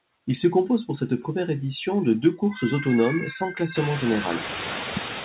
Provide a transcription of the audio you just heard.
Il se compose pour cette première édition de deux courses autonomes, sans classement général.